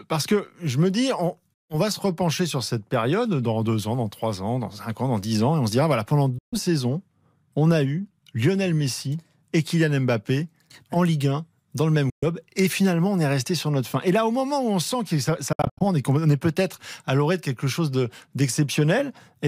parce que je me dis, en on va se repencher sur cette période dans deux ans, dans trois ans, dans cinq ans, dans dix ans, et on se dira, voilà, pendant deux saisons, on a eu Lionel Messi et Kylian Mbappé en Ligue 1 dans le même club. Et finalement, on est resté sur notre fin. Et là, au moment où on sent que ça, va prendre et qu'on est peut-être à l'orée de quelque chose d'exceptionnel, et eh